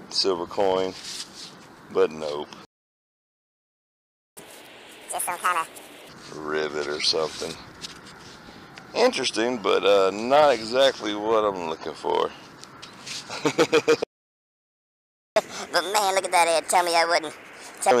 silver coin, but nope. Just some kind of rivet or something. Interesting, but uh, not exactly what I'm looking for. but man, look at that head. Tell me I wouldn't. Tell me